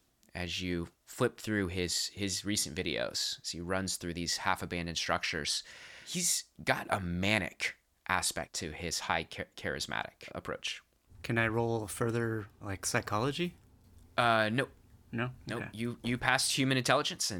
as you flip through his his recent videos, as he runs through these half abandoned structures, he's got a manic aspect to his high char- charismatic approach. Can I roll further, like psychology? Uh, no. No. No. Okay. You you passed human intelligence, and,